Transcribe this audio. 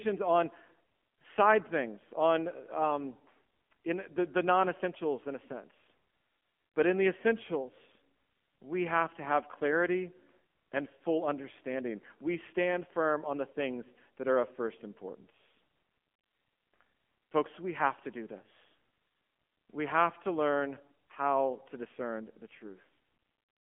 on side things, on um, in the, the non essentials, in a sense. But in the essentials, we have to have clarity and full understanding. We stand firm on the things that are of first importance. Folks, we have to do this. We have to learn how to discern the truth.